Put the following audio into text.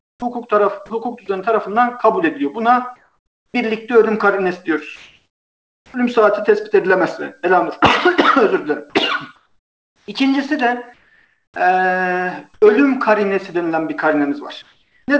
hukuk taraf, hukuk düzeni tarafından kabul ediliyor. Buna birlikte ölüm karinesi diyoruz. Ölüm saati tespit edilemezse. Elanur. Özür dilerim. İkincisi de e, ölüm karinesi denilen bir karinemiz var. Nedir